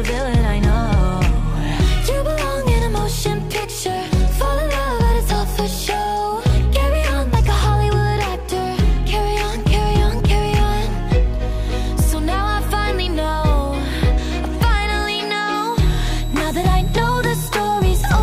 villain.